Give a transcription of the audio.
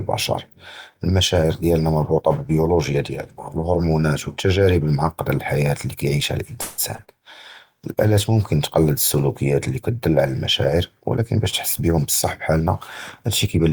הַבְּשָאר, הַמְּשַאעֵר דִיָּאלְנָא מְרוּבוּטָה בְּלְבִּיּוֹלוֹגְיָא דִיָּאלְנָא, הַהֻרְמוֹנָאת וְהַתַּגַּארִב הַמֻּעֻקָּדָה לַחַיַּאת לִי כִּיַעִיש הָאָדָם, הַאַלאטִים מֻכְנָה תִּקְלֵד אֶל-סֻלֻוקִיַאת לִי כִּדַּל עַל הַמְּשַאעֵר, וְלָקִין בַּשּׁ תַּחְס בְּהּוּם בְּסַח בְּחָאלְנָא, הַדָּא שִׁי כִּיַּבַּאן